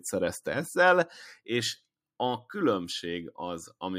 szerezte ezzel, és a különbség az, ami